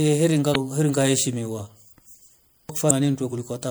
heri ngaeshimiwa maana ofa Ni ndo tule kuliko hata